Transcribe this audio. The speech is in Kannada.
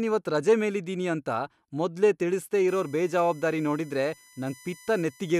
ಇವತ್ ರಜೆ ಮೇಲಿದ್ದೀನಿ ಅಂತ ಮೊದ್ಲೇ ತಿಳಿಸ್ದೇ ಇರೋರ್ ಬೇಜವಾಬ್ದಾರಿ ನೋಡಿದ್ರೆ ನಂಗ್ ಪಿತ್ತ ನೆತ್ತಿಗೇರುತ್ತೆ.